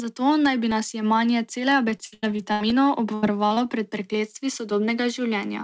Zato naj bi nas jemanje cele abecede vitaminov obvarovalo pred prekletstvi sodobnega življenja.